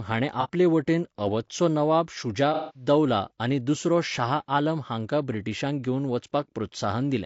हाणें आपले वटेन अवधचो नवाब शुजा दौला आनी दुसरो शाह आलम हांकां ब्रिटीशांक घेवन वचपाक प्रोत्साहन दिलें.